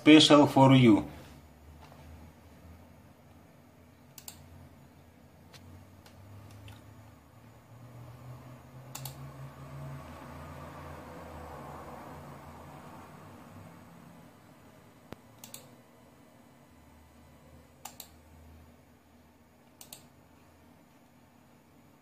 special for you.